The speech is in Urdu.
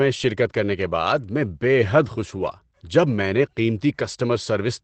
میں شرکت کرنے کے بعد، میں بے حد خوش ہوا جب میں نے قیمتی کسٹمر سروس